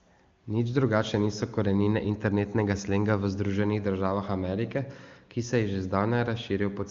Nič drugačne niso korenine internetnega slenga v Združenih državah Amerike, ki se je že zdavnaj razširil po